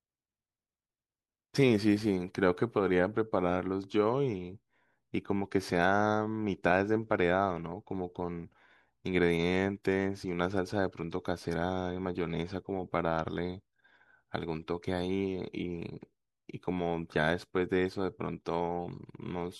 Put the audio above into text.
Sí, sí, sí, creo que podría prepararlos yo y, y como que sea mitades de emparedado, ¿no? Como con ingredientes y una salsa de pronto casera de mayonesa como para darle algún toque ahí y, y como ya después de eso de pronto unos